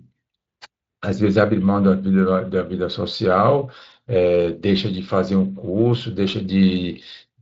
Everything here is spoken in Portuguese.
às vezes abre mão da vida, da vida social, eh, deixa de fazer um curso, deixa de,